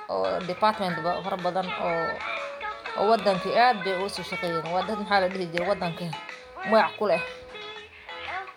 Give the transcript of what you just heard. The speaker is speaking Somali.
isagoo arday badan u horseeday guulo waxbarasho. Mid kalena wuxuu qayb libaax leh ka qaatay caafimaadka, isagoo ka shaqeeyay sidii dadka loogu heli